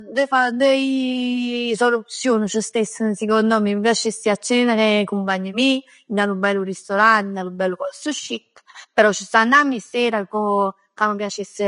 doje doje soluzion c' stesser secondo me. M' piacess ji a cena cu 'e cumpagn meje, dint a nu bell ristorant, dint 'a nu bell posto chic, però ci stanno ate ser ca m' piacess